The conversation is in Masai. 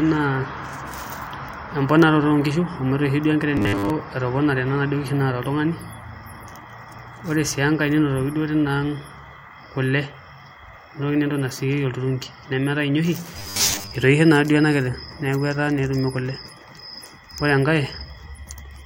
naa emponaroto oonkishu amu etoishe duo enkiteng' neeku etoponate duo nkishu naata oltung'ani ore sii enkai nenoto duo tinaang' kule enotoki naa entoki naisotieki olturungi enemeetai inye oshi etoishe naa duo ena kiteng' neeku etaa naa etumi kule ore enkae